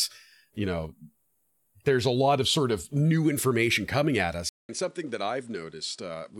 you know, there's a lot of sort of new information coming at us. And something that I've noticed uh,